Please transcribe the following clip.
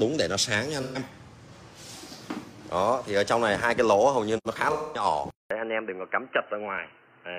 đúng để nó sáng nha anh đó thì ở trong này hai cái lỗ hầu như nó khá là nhỏ đấy anh em đừng có cắm chặt ra ngoài này